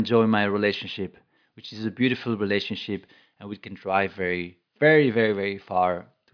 join my relationship, which is a beautiful relationship, and we can drive very, very, very, very far to